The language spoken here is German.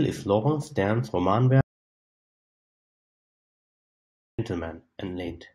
ist Laurence Sternes Romanwerk Gentleman" entlehnt.